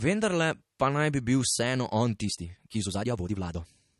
Vendarle pa naj bi bil vseeno on tisti, ki iz ozadja vodi vlado.